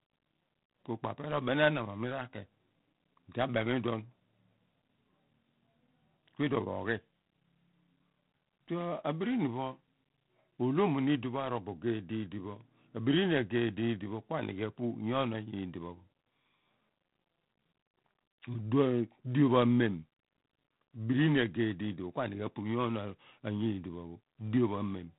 Kpa ri pe robeni ana mo miina ki odi a bem idion mo miu miin. So abirinipho olomun idipho pho arool bo ghe di di pho abirini age didi pho kua nighe apu yoon ayidipho diop pha mem abirini age di di pho kua nighe apu nyon a̱ nyii di pho̱.